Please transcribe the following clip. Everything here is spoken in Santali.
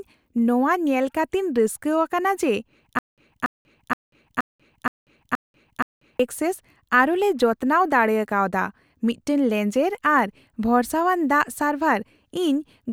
ᱱᱚᱣᱟ ᱧᱮᱞ ᱠᱟᱛᱤᱧ ᱨᱟᱹᱥᱠᱟᱹ ᱟᱠᱟᱱᱟ ᱡᱮ, ᱮᱠᱥᱮᱥ ᱟᱨ ᱞᱮ ᱡᱚᱛᱨᱟᱣ ᱫᱟᱲᱮᱠᱟᱣᱫᱟ, ᱢᱤᱫᱴᱟᱝ ᱞᱮᱸᱡᱮᱨ ᱟᱨ ᱵᱷᱚᱨᱥᱟᱣᱟᱱ ᱫᱟᱜ ᱥᱟᱨᱵᱷᱟᱨ ᱤᱧ